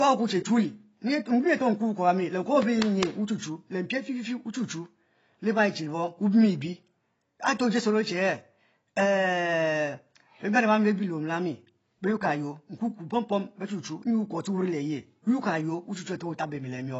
wukuo, che chuli mbibi are nkuo wuku obuami le nkuobo behbe wuchu chu liba che bebimibi, areto jesu are che e e e, bergbanu abami bebibi liluom ehami beyuor ka yua mpom pom bechu chu nyi wukuo lue be ni le ye wulkayour wuchu watabemi le mior